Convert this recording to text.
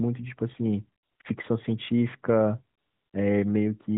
muito, de, tipo assim, ficção científica, é meio